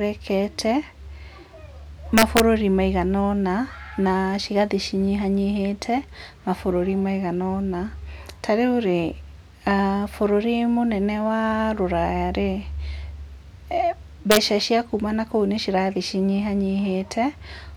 ciongerekete mabũrũri maiganona, na cigathiĩ inyihĩte mabũrũri maiganona, ta rĩu rĩ bũrũri mũnene wa rũraya rĩ mbeca cia kuma na kũu nĩ cirathiĩ cinyihanyihĩte